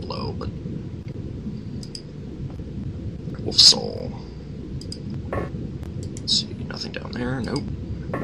blow, but... Wolfsoul.